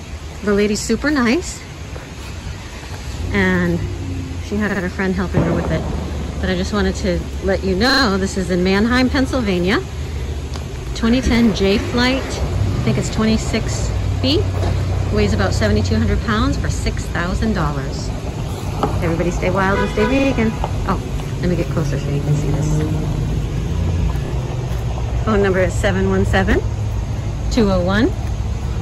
The lady's super nice and she had her friend helping her with it. But I just wanted to let you know, this is in Manheim, Pennsylvania. 2010 Jay Flight, I think it's 26 feet, weighs about 7,200 pounds for $6,000. Everybody stay wild and stay vegan. Oh, let me get closer so you can see this. Phone number is 717 201